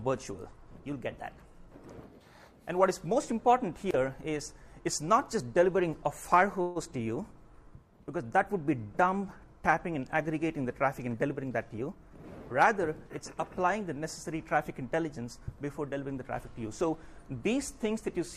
virtual, you'll get that. And what is most important here is it's not just delivering a fire hose to you, because that would be dumb tapping and aggregating the traffic and delivering that to you. Rather, it's applying the necessary traffic intelligence before delivering the traffic to you. So these things that you see